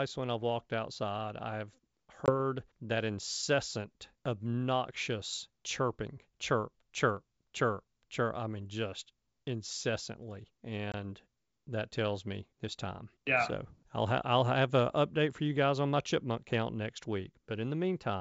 when I've walked outside, I've heard that incessant, obnoxious chirping chirp, chirp, chirp, chirp. I mean, just incessantly. And that tells me this time. Yeah. So I'll, ha- I'll have an update for you guys on my chipmunk count next week. But in the meantime,